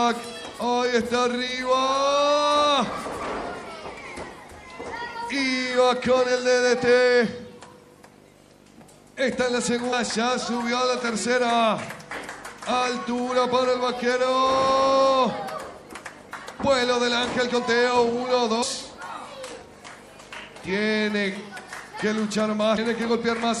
Hoy está arriba. Y va con el DDT. Está es la segunda, ya subió a la tercera. Altura para el vaquero. Pueblo del ángel, conteo, uno, dos. Tiene que luchar más, tiene que golpear más